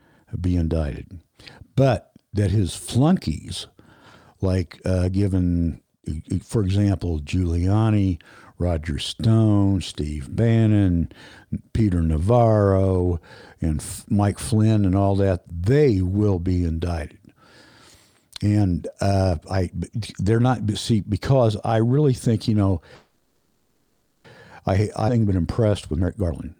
be indicted, but that his flunkies, like uh, given, for example, Giuliani, Roger Stone, Steve Bannon, Peter Navarro, and F- Mike Flynn, and all that, they will be indicted and uh, I they're not see because I really think you know I I anything but impressed with Merrick Garland.